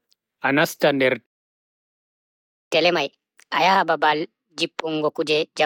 A nasta nder tele mai, a yaha babal jippungo kuje